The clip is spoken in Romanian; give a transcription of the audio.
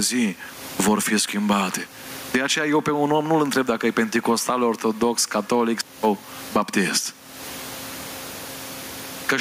zi, vor fi schimbate. De aceea eu pe un om nu-l întreb dacă e pentecostal, ortodox, catolic sau baptist. Că